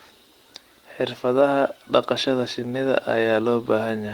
Xirfadaha dhaqashada shinnida ayaa loo baahan